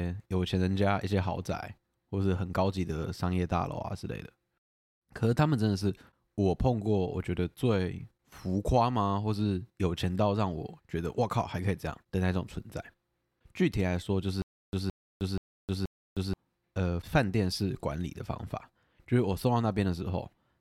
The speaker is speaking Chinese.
有钱人家、一些豪宅，或是很高级的商业大楼啊之类的。可是他们真的是我碰过，我觉得最浮夸吗？或是有钱到让我觉得我靠还可以这样的那种存在。具体来说，就是呃饭店式管理的方法。就是我送到那边的时候，